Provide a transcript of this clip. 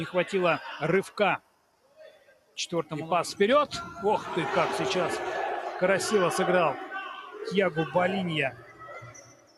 хватило рывка четвертом пас вперед ох ты как сейчас красиво сыграл Тьягу Болинья